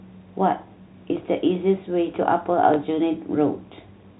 what is the easiest way to Upper Aljunied Road